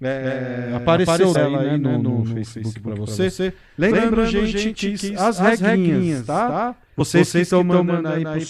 É, apareceu aí, né, no, no Facebook para você. Lembrando, gente, que as regrinhas, tá? Vocês que estão mandando aí pro